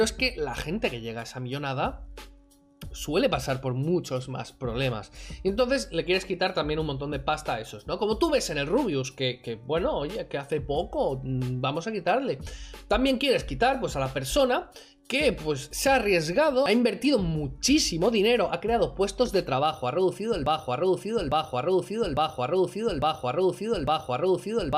es que la gente que llega a esa millonada suele pasar por muchos más problemas. Y entonces le quieres quitar también un montón de pasta a esos, ¿no? Como tú ves en el Rubius, que, que bueno, oye, que hace poco, mm, vamos a quitarle. También quieres quitar, pues, a la persona que pues se ha arriesgado, ha invertido muchísimo dinero, ha creado puestos de trabajo, ha reducido el